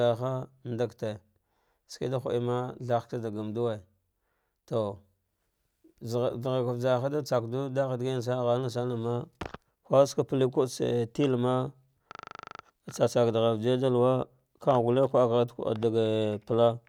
vasarha nɗagte shike ɗa hu dema gmar sakda gandiwe to zegh dagheg vatarha ɗa tsakdu dagh dagisamma kulshike pal kude tsa tilma tsa tsu ɗa ghar vijirɗa lau a kagh gulle kiak ghar da kuda ɗagi pala,